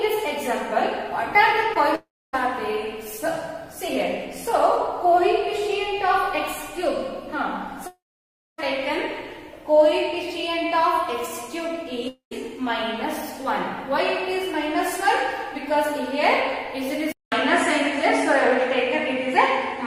this example what are the coefficients are there?